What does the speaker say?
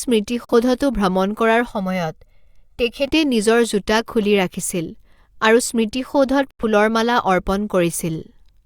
স্মৃতিসৌধটো ভ্ৰমণ কৰাৰ সময়ত তেখেতে নিজৰ জোতা খুলি ৰাখিছিল আৰু স্মৃতিসৌধত ফুলৰ মালা অৰ্পণ কৰিছিল।